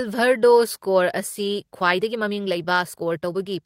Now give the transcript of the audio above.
Alvarado score ꯑꯁꯤ ꯈ꯭ꯋꯥꯏꯗꯒꯤ ꯃꯃꯤꯡ ꯂꯩꯕ ꯁ꯭ꯀꯣꯔ ꯇꯧꯕꯒꯤ ꯄꯊꯥꯞꯅꯤ꯫